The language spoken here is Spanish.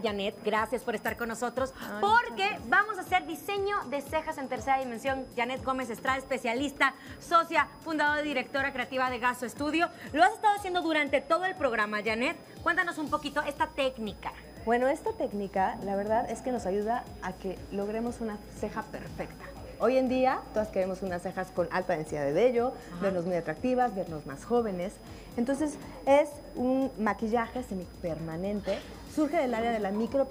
Janet, gracias por estar con nosotros porque vamos a hacer diseño de cejas en tercera dimensión. Janet Gómez Estrada, especialista, socia, fundadora y directora creativa de Gaso Estudio. Lo has estado haciendo durante todo el programa, Janet. Cuéntanos un poquito esta técnica. Bueno, esta técnica, la verdad es que nos ayuda a que logremos una ceja perfecta. Hoy en día todas queremos unas cejas con alta densidad de vello, vernos muy atractivas, vernos más jóvenes. Entonces es un maquillaje semipermanente surge del área de la